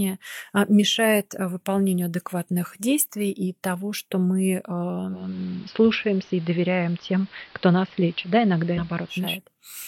а, мешает а, выполнению адекватных действий и того, что мы слушаемся и доверяем тем, кто нас лечит. Да, иногда наоборот мешает.